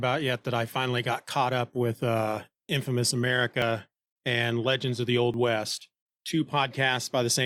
about yet that I finally got caught up with uh, Infamous America and Legends of the Old West, two podcasts by the same